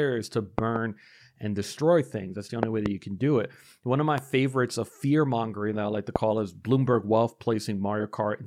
is to burn and destroy things. That's the only way that you can do it. One of my favorites of fear mongering that I like to call is Bloomberg Wealth placing Mario Kart